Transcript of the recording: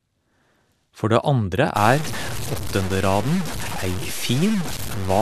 For det andre er Åttenderaden ei fin,